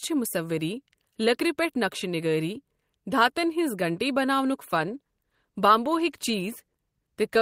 چھِ مُصوِری ، لٔكِرِ پیٹھ نقشہِ نِگٲری، دھاتن ہنزٕ گھنٹی بناونٗك فن ، بامبوہكۍ چیز تہٕ